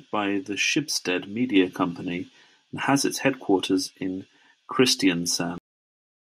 by the Schibsted media company and has its headquarters in Kristiansand.